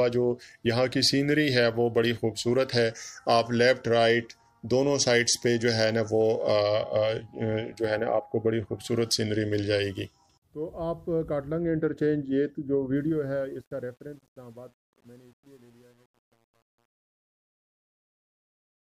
जो यहाँ की सीनरी है वो बड़ी खूबसूरत है आप लेफ़्ट राइट दोनों साइड्स पे जो है ना वो आ, आ, जो है ना आपको बड़ी खूबसूरत सीनरी मिल जाएगी तो आप काटलंग इंटरचेंज ये तो जो वीडियो है इसका रेफरेंस इस्लामाबाद मैंने इसलिए ले लिया है कि इस्लामाबाद मोस्टली लोग इधर आ सकते हैं कराची से लाहौर